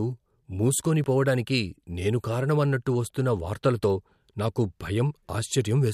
మూస్కోని పోవడానికి నేను కారణం అన్నట్టు వస్తున్న వార్తలతో నాకు భయం, ఆశ్చర్యం